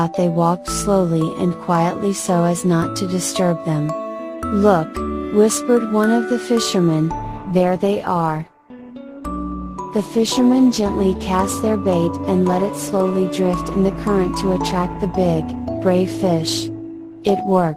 They walked slowly and quietly so as not to disturb them. Look, whispered one of the fishermen, there they are. The fishermen gently cast their bait and let it slowly drift in the current to attract the big, brave fish. It worked.